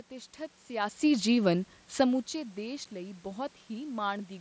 ਪ੍ਰਤਿਸ਼ਠਤ ਸਿਆਸੀ ਜੀਵਨ ਸਮੁੱਚੇ ਦੇਸ਼ ਲਈ ਬਹੁਤ ਹੀ ਮਾਣ ਦੀ